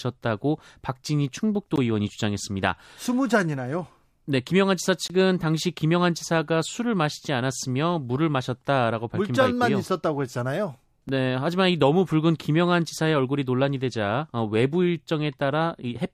마셨다고 박진희 충북도 의원이 주장했습니다. 20잔이나요? 네, 김영한 지사 측은 당시 김영한 지사가 술을 마시지 않았으며 물을 마셨다라고 밝힌 바 있고요. 물잔만 있었다고 했잖아요. 네, 하지만 이 너무 붉은 김영한 지사의 얼굴이 논란이 되자 어, 외부 일정에 따라 이